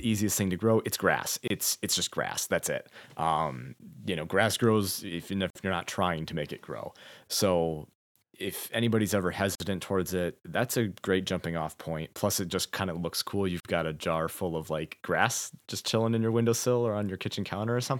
easiest thing to grow. It's grass. It's it's just grass. That's it. Um, you know, grass grows if, if you're not trying to make it grow. So if anybody's ever hesitant towards it, that's a great jumping off point. Plus, it just kind of looks cool. You've got a jar full of like grass just chilling in your windowsill or on your kitchen counter or